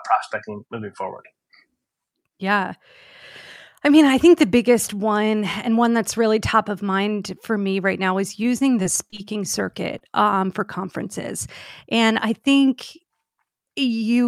prospecting moving forward? Yeah. I mean, I think the biggest one and one that's really top of mind for me right now is using the speaking circuit um, for conferences. And I think you.